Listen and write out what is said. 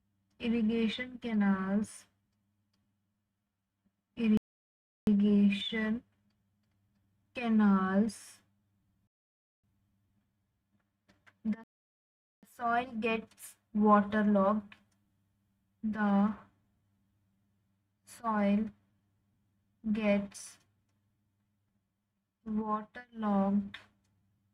irrigation canals irrigation canals the soil gets waterlogged the soil gets waterlogged